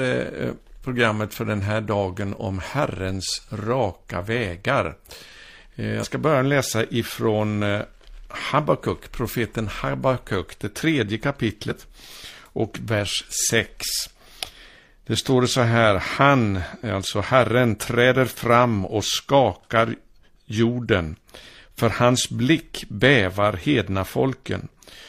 eh, programmet för den här dagen om Herrens raka vägar. Eh, jag ska börja läsa ifrån eh, Habakuk, profeten Habakuk, det tredje kapitlet och vers 6. Det står så här, han, alltså Herren, träder fram och skakar jorden. För hans blick bävar hedna folken.